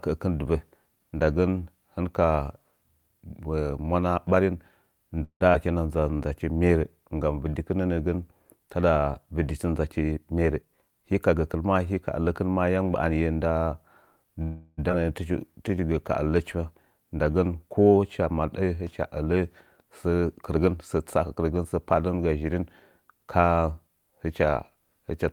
tsaka'əkɨn divə nda gən hɨnka mwana ɓarin ndaakina ndza ndzachi mworə nggam dɨkɨnə nə'əgən tiɗa vɨdichi nzachi merə hɨka gəkɨn maa hii ka ələkɨn yam gba'anye nda han nda manə'ə hɨchi gɨ ka ələchi ndagən kowo macha maɗə'ə ka ələkɨn səə kɨrəgən səə pa'adənga zhirin hɨcha